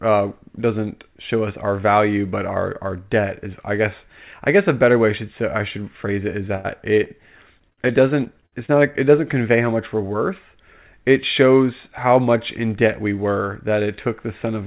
uh, doesn't show us our value but our, our debt is I guess I guess a better way should I should phrase it is that it it doesn't it's not it doesn't convey how much we're worth it shows how much in debt we were that it took the son of